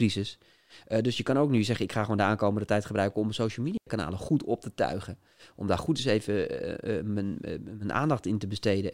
crisis. Eh, dus je kan ook nu zeggen, ik ga gewoon de aankomende tijd gebruiken om mijn social media kanalen goed op te tuigen. Om daar goed eens even mijn, mijn aandacht in te besteden.